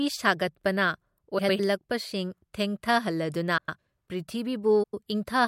ꯁꯥꯒꯠꯄꯅ ꯑꯣꯏꯍꯜꯛꯄꯁꯤꯡ ꯊꯦꯡꯊꯍꯜꯂꯗꯨꯅ ꯄ꯭ꯔꯤꯊꯤꯚꯤꯕꯨ